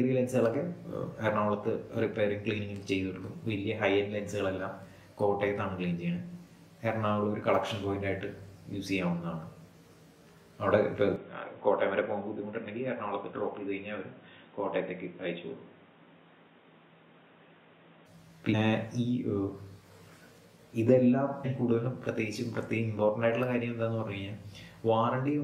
ചെറിയ ലെൻസുകളൊക്കെ എറണാകുളത്ത് repairing cleaning ചെയ്ത് കൊടുക്കും വലിയ ഹൈ എൻഡ് ലെൻസുകളെല്ലാം കോട്ടയത്താണ് ക്ലീൻ ചെയ്യുന്നത് എറണാകുളം ഒരു കളക്ഷൻ പോയിന്റ് ആയിട്ട് യൂസ് ചെയ്യാവുന്നതാണ് അവിടെ ഇപ്പോൾ കോട്ടയം വരെ പോകുമ്പോൾ ബുദ്ധിമുട്ടുണ്ടെങ്കിൽ എറണാകുളത്ത് ഡ്രോപ്പ് ചെയ്ത് കഴിഞ്ഞാൽ അവർ കോട്ടയത്തേക്ക് അയച്ചു പോകും പിന്നെ ഈ ഇതെല്ലാം കൂടുതലും പ്രത്യേകിച്ചും പ്രത്യേകം ഇമ്പോർട്ടൻ്റ് ആയിട്ടുള്ള കാര്യം എന്താണെന്ന് പറഞ്ഞു കഴിഞ്ഞാൽ വാറണ്ടി